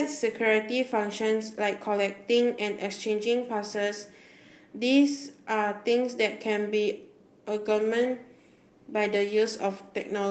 security functions like collecting and exchanging passes these are things that can be augment by the use of